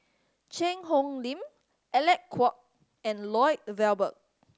Cheang Hong Lim Alec Kuok and Lloyd Valberg